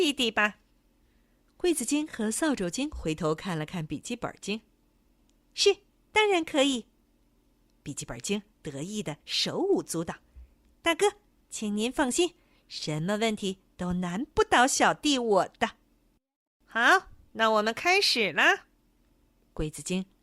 弟弟吧。柜子精和扫帚精回头看了看笔记本精：“是，当然可以。”笔记本精得意的手舞足蹈，大哥，请您放心，什么问题都难不倒小弟我的。好，那我们开始啦！鬼子精